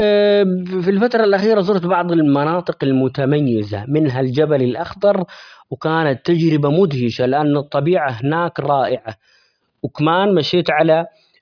في الفترة الأخيرة زرت بعض المناطق المتميزة منها الجبل الأخضر، وكانت تجربة مدهشة لأن الطبيعة هناك رائعة ،وكمان مشيت على